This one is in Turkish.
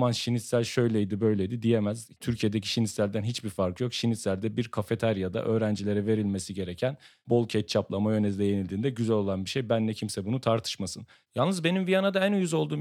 Schnitzel şöyleydi böyleydi diyemez. Türkiye'deki Schnitzel'den hiçbir fark yok. Schnitzel'de bir kafeteryada öğrencilere verilmesi gereken bol ketçapla mayonezle yenildiğinde güzel olan bir şey. Benle kimse bunu tartışmasın. Yalnız benim Viyana'da en uyuz olduğum